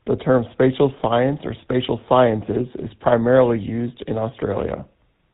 The term spatial science or spatial sciences is primarily used in Australia.